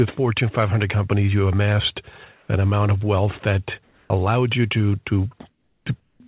with Fortune 500 companies, you amassed an amount of wealth that allowed you to to